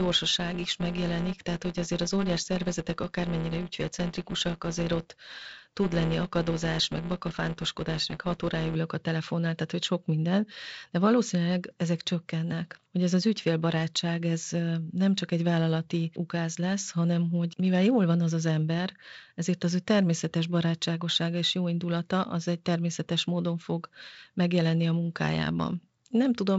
gyorsaság is megjelenik, tehát hogy azért az óriás szervezetek akármennyire ügyfélcentrikusak, azért ott tud lenni akadozás, meg bakafántoskodás, meg hat óráig ülök a telefonnál, tehát hogy sok minden, de valószínűleg ezek csökkennek. Hogy ez az ügyfélbarátság, ez nem csak egy vállalati ukáz lesz, hanem hogy mivel jól van az az ember, ezért az ő természetes barátságossága és jó indulata az egy természetes módon fog megjelenni a munkájában nem tudom